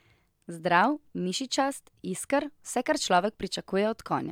Zdrav, mišičast, isker, vse kar človek pričakuje od konja.